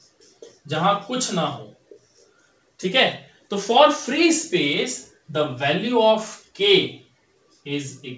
जहां कुछ ना हो ठीक है तो for free space the value of K is